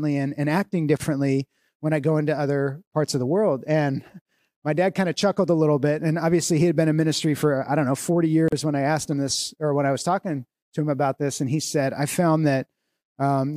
and, and acting differently when I go into other parts of the world. And my dad kind of chuckled a little bit. And obviously, he had been in ministry for, I don't know, 40 years when I asked him this or when I was talking to him about this. And he said, I found that, um,